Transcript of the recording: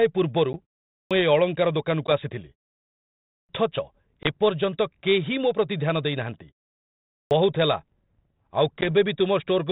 ପୂର୍ବରୁ ଏ ଅଳଙ୍କାର ଦୋକାନକୁ ଆସିଥିଲି, ଅଥଚ ପର୍ଯ୍ୟନ୍ତ କେହି ମୋ ପ୍ରତି ଧ୍ୟାନ ଦେଇନାହାନ୍ତି। ବହୁତ ହେଲା, ଆଉ କେବେ ବି ତୁମ ଷ୍ଟୋରକୁ